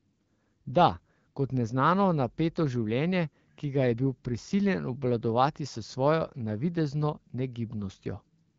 Da, kot neznano, napeto življenje, ki ga je bil prisiljen obvladovati s svojo navidezno negibnostjo.